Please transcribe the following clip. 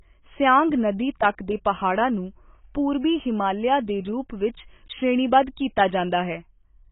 ਸਿਆਂਗ ਨਦੀ ਤੱਕ ਦੇ ਪਹਾੜਾਂ ਨੂੰ ਪੂਰਬੀ ਹਿਮਾਲਿਆ ਦੇ ਰੂਪ ਵਿੱਚ ਸ਼੍ਰੇਣੀਬੱਧ ਕੀਤਾ ਜਾਂਦਾ ਹੈ।